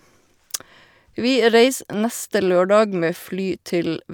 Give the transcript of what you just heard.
Vi reiser neste lørdag med fly til